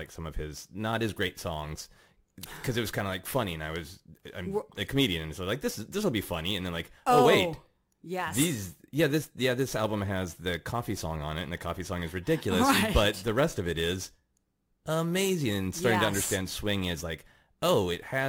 like some of his not as great songs because it was kind of like funny, and I was I'm a comedian, and so like this this will be funny, and then like oh, oh wait, Yes. These yeah, this yeah, this album has the coffee song on it and the coffee song is ridiculous, right. but the rest of it is amazing and starting yes. to understand swing is like, oh, it has